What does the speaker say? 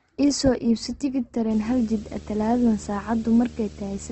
I soo iibso tigidh tareen hal-jid ah Talaadadan saacadu markay tahay